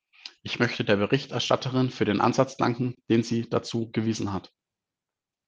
Ich möchte der Berichterstatterin für den Ansatz danken, den sie dazu gewiesen hat.